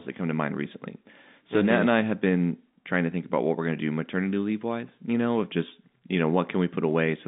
that come to mind recently so mm-hmm. nat and i have been trying to think about what we're going to do maternity leave wise you know of just you know what can we put away so